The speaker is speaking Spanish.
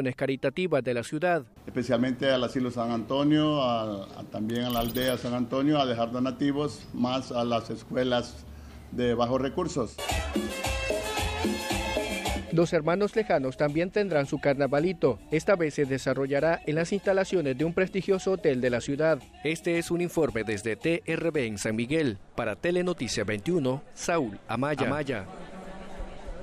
caritativas de la ciudad. Especialmente al asilo San Antonio, también a la aldea San Antonio, a dejar donativos más a las escuelas de bajos recursos. Los hermanos lejanos también tendrán su carnavalito. Esta vez se desarrollará en las instalaciones de un prestigioso hotel de la ciudad. Este es un informe desde TRB en San Miguel. Para Telenoticia 21, Saúl Amaya.